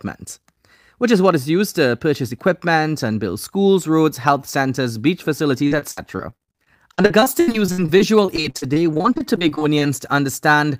development, which is what is used to purchase equipment and build schools, roads, health centers, beach facilities, etc. And Augustine, using visual aid today, wanted Tobagonians to understand